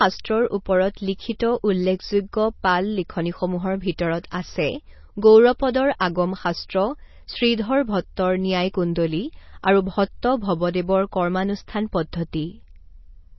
শাস্ত্ৰৰ ওপৰত লিখিত উল্লেখযোগ্য পাল লিখনিসমূহৰ ভিতৰত আছে গৌড়পদৰ আগম শাস্ত্ৰ, শ্ৰীধৰ ভট্টৰ ন্যায় কুণ্ডলী আৰু ভট্ট ভবদেৱৰ কৰ্মানুষ্ঠান পদ্ধতি।